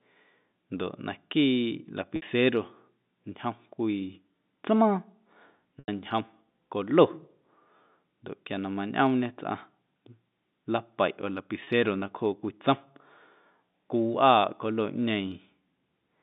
ndoꞌ naquiiꞌ lapicero ñjom cwii tsmaaⁿ ñjom colo ndoꞌ quia na mañꞌoomñe tsꞌaⁿ lapeiꞌ oo lapicero nacjooꞌ cwii tsom cwiwꞌaaꞌ coloꞌñeeⁿ